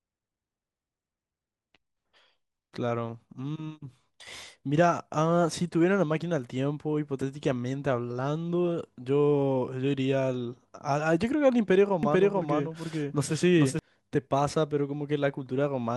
claro. Mm, Mira, ah, si tuviera una máquina del tiempo, hipotéticamente hablando, yo, yo iría al, al- al- Yo creo que al Imperio Romano, porque no sé si te pasa, pero como que la cultura romana